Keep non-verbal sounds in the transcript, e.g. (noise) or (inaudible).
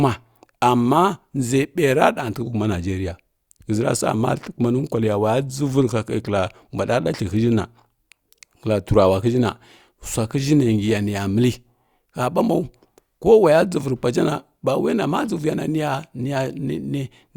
kuma amma ndʒə mbay ra dəgha ntəghə huma nigəria həʒəra sa ma kuma nə kwallə ya na wa ya dʒəvoi rə hahə kəllə mbwa ɗaɗothly həʒhi na kəlla turawa həʒhə na swa həʒhə nə ngiya nə ya məllə ha bo mau ko wa yo həʒhə nə ngiya nə ya məllə ha bo mau ko wa ya dʒəvoi ro ʒha na ba wai mə waya dʒəvoi vo pua ʒha na ba wai na mə wayo dʒʒvoi na nəya-nəya (hesitation) nə